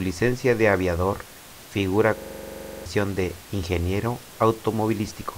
licencia de aviador figura profesión de ingeniero automovilístico.